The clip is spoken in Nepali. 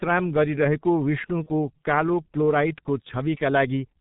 विश्राम गरिरहेको विष्णुको कालो क्लोराइटको छविका लागि